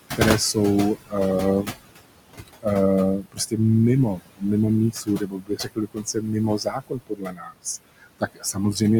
které jsou uh, Uh, prostě mimo, mimo mísu, nebo bych řekl dokonce mimo zákon podle nás, tak samozřejmě,